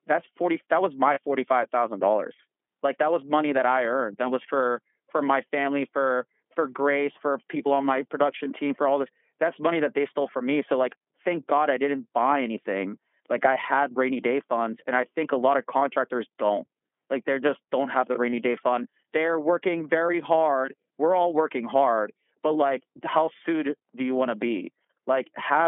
That's 40 that was my $45,000. Like that was money that I earned. That was for for my family, for for Grace, for people on my production team, for all this. That's money that they stole from me. So like thank God I didn't buy anything. Like I had rainy day funds and I think a lot of contractors don't. Like they just don't have the rainy day fund. They're working very hard. We're all working hard, but like how sued do you want to be? like have